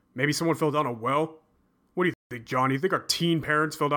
Maybe someone fell down a well. What do you think, Johnny? You think our teen parents fell down